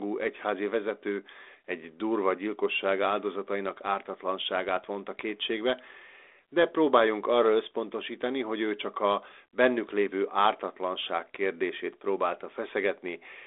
egyházi vezető egy durva gyilkosság áldozatainak ártatlanságát vonta kétségbe, de próbáljunk arra összpontosítani, hogy ő csak a bennük lévő ártatlanság kérdését próbálta feszegetni,